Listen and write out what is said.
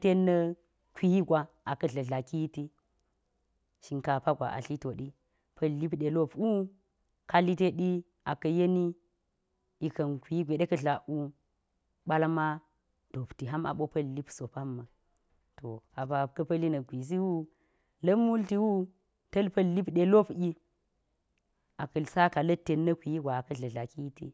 litet na̱ kwi gwa a mka̱ tla̱tlati ti, shinkapa gwa a tli toɗi, pa̱l lip ɗe lop wu, kali teɗi a ka̱ yeni ika̱n kwi gweɗe ka̱ tlak wu, ɓalma dopti ham a ɓo pa̱l lip so pamma, to a pa ka̱ pa̱li na̱k gwisi wu, la̱m multi wu, ta̱l pa̱l lip ɗe lop yi, a ka̱ saka littet na̱ kwi gwa a ka̱ tla̱tla kiti,